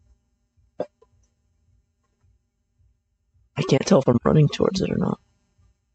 I can't tell if I'm running towards it or not.